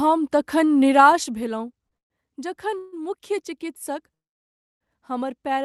हम तखन निराश भेलहुँ जखन मुख्य चिकित्सक हमर पैरक